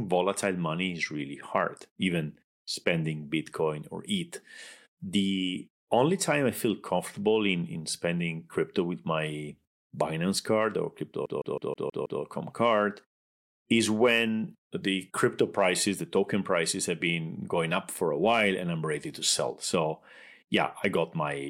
volatile money is really hard, even spending Bitcoin or ETH. The only time I feel comfortable in, in spending crypto with my Binance card or Crypto.com card is when the crypto prices, the token prices have been going up for a while and I'm ready to sell. So, yeah, I got my,